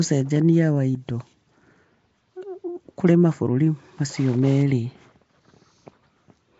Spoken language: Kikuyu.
ũcenjania wa indo kũrĩ mabũrũri macio merĩ.